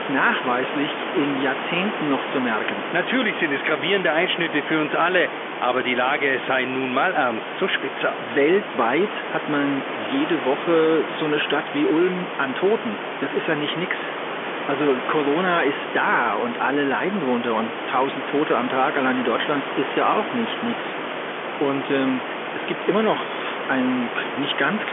nachweislich in Jahrzehnten noch zu merken. Natürlich sind es gravierende Einschnitte für uns alle, aber die Lage sei nun mal ernst zur Spitze. Weltweit hat man jede Woche so eine Stadt wie Ulm an Toten. Das ist ja nicht nix. Also Corona ist da und alle leiden drunter und 1000 Tote am Tag allein in Deutschland ist ja auch nicht nix. Und ähm, es gibt immer noch einen nicht ganz